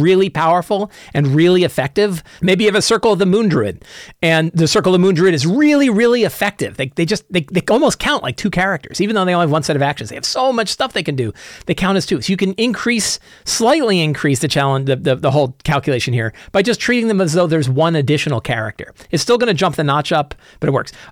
really powerful and really effective. Maybe you have a Circle of the Moon Druid and the Circle of Moon Druid is really, really effective. They, they just, they, they almost count like two characters, even though they only have one set of actions. They have so much stuff they can do. They count as two. So you can increase, slightly increase the challenge, the, the, the whole calculation here by just treating them as though there's one additional character. It's still going to jump the notch up, but it works.